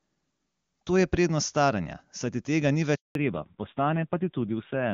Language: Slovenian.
To je prednost staranja, saj ti tega ni treba, postane pa ti tudi vseeno.